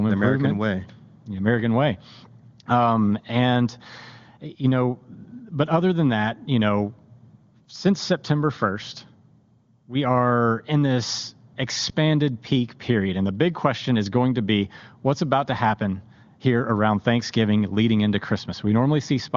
the American way. The American way. Um, and, you know, but other than that, you know, since September 1st, we are in this expanded peak period. And the big question is going to be what's about to happen here around Thanksgiving leading into Christmas. We normally see spot